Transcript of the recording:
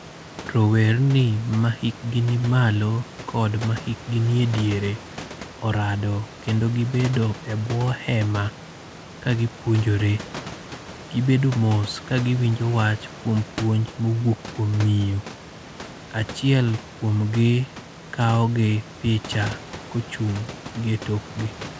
Rowerni ma hikgi ni malo kod ma hikgi nie diere orado kendo gibedo e bwo hema ka gipuonjore. Gibedo mos ka giwinjo wach kuom puonj mowuok kuom miyo. Achiel kuom gi kawo gi picha kochung' gi e tokgi.